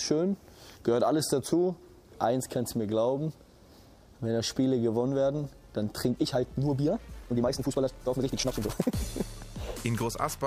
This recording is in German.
schön, gehört alles dazu. Eins kannst du mir glauben, wenn da Spiele gewonnen werden, dann trinke ich halt nur Bier und die meisten Fußballer laufen richtig Schnaps und so. In Großasbach